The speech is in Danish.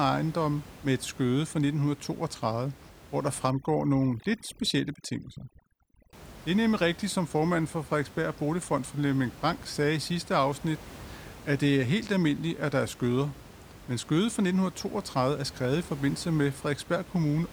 ejendomme med et skøde fra 1932, hvor der fremgår nogle lidt specielle betingelser. Det er nemlig rigtigt, som formanden for Frederiksberg Boligfond Flemming Lemming Brank sagde i sidste afsnit, at det er helt almindeligt, at der er skøder. Men skødet fra 1932 er skrevet i forbindelse med Frederiksberg Kommune